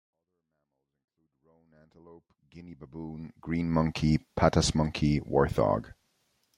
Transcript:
Other mammals include roan antelope, Guinea baboon, green monkey, patas monkey, warthog.